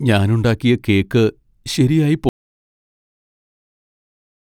ഞാൻ ഉണ്ടാക്കിയ കേക്ക് ശരിയായി